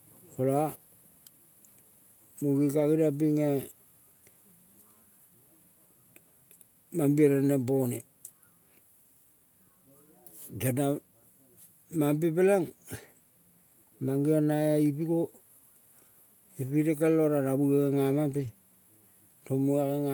munge ka geniong pinge, mambiaro neng pone. Tona mampe peleng mangeong na ipiko ipine kel. Ora na muge genga mampe tong muga gengama